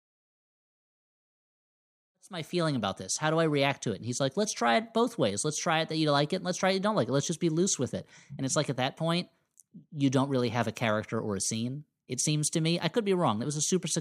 you just impregnated a woman, what's my feeling about this? How do I react to it? And he's like, Let's try it both ways. Let's try it that you like it, and let's try it you don't like it. Let's just be loose with it. And it's like at that point, you don't really have a character or a scene. It seems to me, I could be wrong. It was a super